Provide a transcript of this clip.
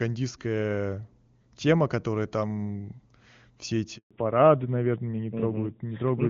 пропагандистская тема, которая там все эти парады, наверное, меня не трогают, mm-hmm. не ну, трогают. Ну,